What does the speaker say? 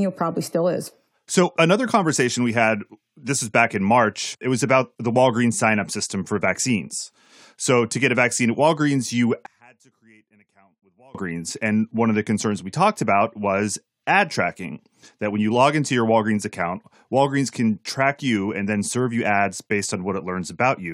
know probably still is. So another conversation we had this was back in March. It was about the Walgreens sign up system for vaccines. So to get a vaccine at Walgreens, you had to create an account with Walgreens, and one of the concerns we talked about was ad tracking. That when you log into your Walgreens account, Walgreens can track you and then serve you ads based on what it learns about you.